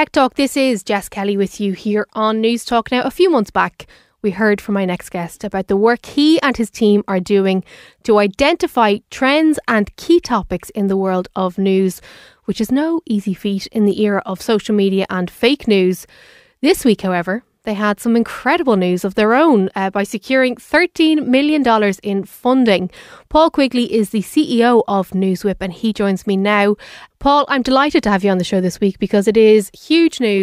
Talk. This is Jess Kelly with you here on News Talk. Now, a few months back, we heard from my next guest about the work he and his team are doing to identify trends and key topics in the world of news, which is no easy feat in the era of social media and fake news. This week, however, they had some incredible news of their own uh, by securing $13 million in funding. Paul Quigley is the CEO of Newswhip and he joins me now. Paul, I'm delighted to have you on the show this week because it is huge news.